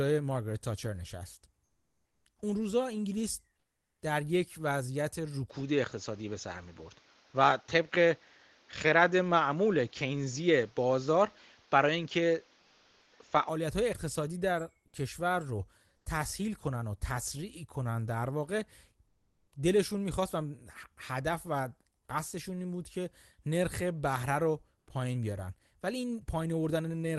جای مارگریت تاچر نشست اون روزا انگلیس در یک وضعیت رکود اقتصادی به سر می برد و طبق خرد معمول کینزی بازار برای اینکه فعالیت های اقتصادی در کشور رو تسهیل کنن و تسریع کنن در واقع دلشون میخواست و هدف و قصدشون این بود که نرخ بهره رو پایین بیارن ولی این پایین آوردن نرخ